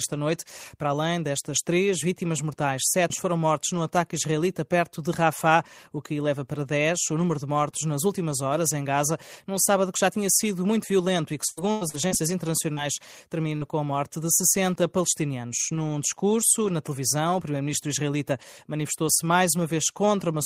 esta noite. Para além destas três vítimas mortais, sete foram mortos num ataque israelita perto de Rafah, o que eleva para dez o número de mortos nas últimas horas em Gaza, num sábado que já tinha sido muito violento e que, segundo as agências internacionais, termina com a morte de 60 palestinianos. Num discurso na televisão, o primeiro-ministro israelita manifestou-se mais uma vez contra uma